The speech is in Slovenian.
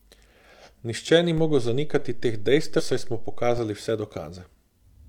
Nihče ni mogel zanikati teh dejstev, saj smo pokazali vse dokaze.